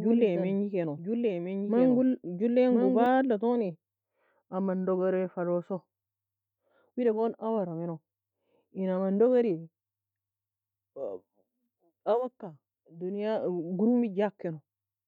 oballedan julle menjikeno, man jul jullen gubale toni amandogurea faloso, wida gon awara meno, in amandoguri awaka dunia gurmmi jagkeno,